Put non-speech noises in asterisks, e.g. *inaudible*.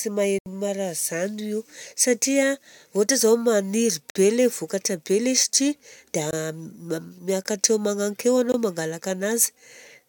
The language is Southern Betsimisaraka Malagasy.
tsy maheno marary izany io. Satria ohatra izao maniry be ilay vokatra be letisia dia *hesitation* miakatra eo magnanika eo anao mangalaka anazy